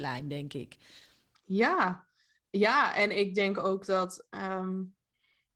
denk ik. Ja, ja. En ik denk ook dat, ehm,